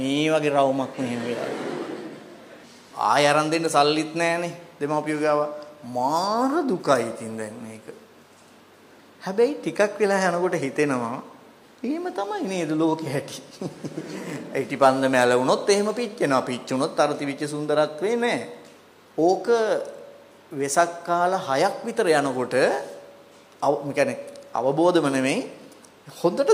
මේ වගේ රවුමක් මෙහෙම වෙලා. ආය අරන් දෙන්න සල්ලිත් නැහනේ. දෙමව්පියෝ ගාව. මාර දුකයි ඉතින් දැන් මේක. හැබැයි ටිකක් වෙලා යනකොට හිතෙනවා එහෙම තමයි නේද ලෝකෙ හැටි. ඊටිපන්දම ඇලුනොත් එහෙම පිච්චෙනවා. පිච්චුනොත් අර තිවිච්ච සුන්දරත්වේ නැහැ. ඕක වෙසක් කාල 6ක් විතර යනකොට අවබෝධම නෙමෙයි හොඳට